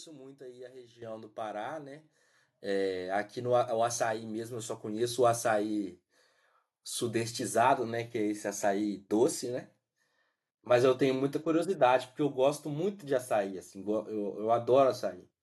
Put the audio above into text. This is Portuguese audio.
muito aí a região do Pará, né? É, aqui no a- o açaí mesmo, eu só conheço o açaí sudestizado, né? Que é esse açaí doce, né? Mas eu tenho muita curiosidade, porque eu gosto muito de açaí, assim, go- eu, eu adoro açaí.